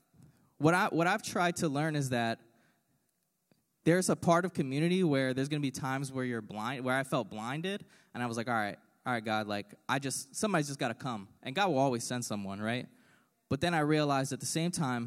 what, I, what I've tried to learn is that there's a part of community where there's going to be times where you're blind, where I felt blinded, and I was like, all right, all right, God, like, I just, somebody's just got to come. And God will always send someone, right? But then I realized at the same time,